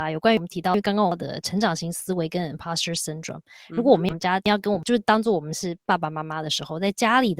有关于刚刚我们提到的成长型思维跟 imposter syndrome。如果我们要跟我们家，就是当做我们是爸爸妈妈的时候，在家里的